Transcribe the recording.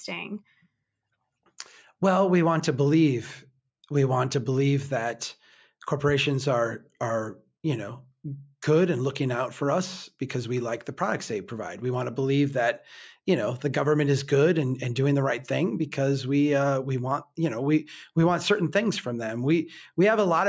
interesting. Well, we want to believe we want to believe that corporations are are you know good and looking out for us because we like the products they provide. We want to believe that you know the government is good and, and doing the right thing because we uh, we want you know we we want certain things from them. We we have a lot